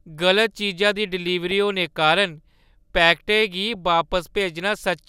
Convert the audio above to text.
गलत चीजा दी डलीवरी होने कारण पैकटै गी बापस भेजना सच्चैं